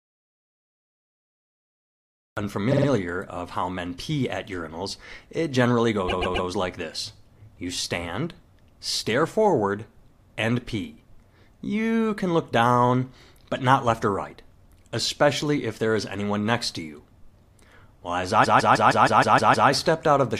unfamiliar of how men pee at urinals, it generally goes like this. You stand, stare forward, and pee. You can look down, but not left or right, especially if there is anyone next to you. Well, as I stepped out of the